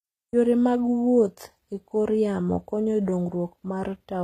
Yore mag wuoth e kor yamo konyo dongruok mar